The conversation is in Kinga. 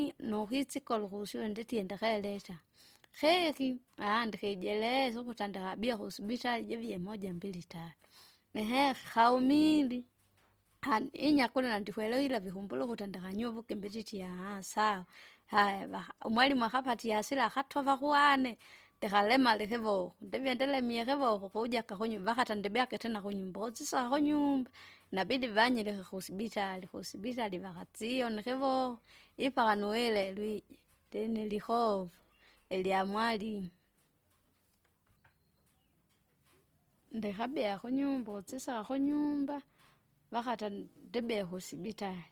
Nukisikolo kusyule nditie ndakaileta. Keki, ahande ndikijeleza ukiti anda akabia kusibitari jivie moja, mbili, tatu, eehe haumili, inyakuno nandikwelewila vikumbula ukuti ndakanyu uvugimbi nditi aaha! sawa, haya va- umwalimu akapatie iasila akatova kuwane, ndikalemale ikivoko, ndive ndilemie ikivoko kuja akakonyi vakata ndibyake tena kunyumba ukusisa ahonyumba, inabidi vanyire leka kusibitari kusibitari vakasiona ikivo, ipala nuwile lwije ndinilihovo, ilyamwalimu. Ndihabia kunyumba ukusisawa kunyumba, vakata ndibie kusibitari,